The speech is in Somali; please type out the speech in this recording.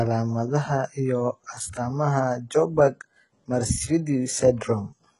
calaamadaha iyo astamaha Juberg Marsidi syndrome?